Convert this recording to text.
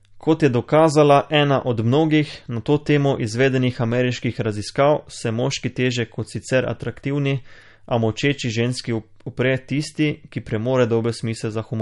Kot je dokazala ena od mnogih, na to temo izvedenih ameriških raziskav, se moški težje kot sicer atraktivni, a molčeči ženski upre tisti, ki premore dober smisel za